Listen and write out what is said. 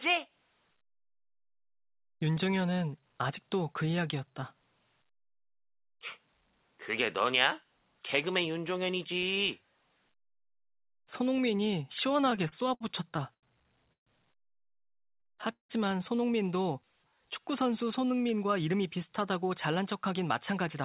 알지? 윤정현은 아직도 그 이야기였다. 그게 너냐? 개그맨 윤정현이지. 손흥민이 시원하게 쏘아붙였다. 하지만 손흥민도 축구선수 손흥민과 이름이 비슷하다고 잘난 척하긴 마찬가지다.